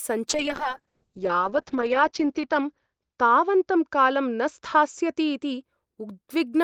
सञ्चयः यावत् मया चिन्तितं तावन्तं कालं न स्थास्यति इति उद्विग्नः